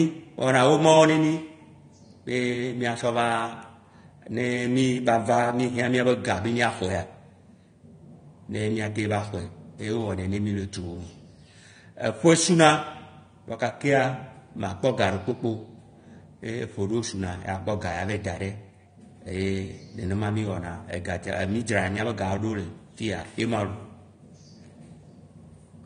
wɔna womawo ne mì be miatsɔ va, ne mì va va, mì hiã miabe ga be mìaxɔa, ne mìatem va xɔe, ye wo wɔnɛ ne mì le duwo me. Eƒe suna vɔ gakea, makpɔ ga ɖe kpekpe o, ye eƒe ɖewo suna ya kpɔ ga ya va yi da ɖɛ. Eye nenema mì wɔna egadzra mì-dzrana mìabe gawo ɖo le fiya ye ma loo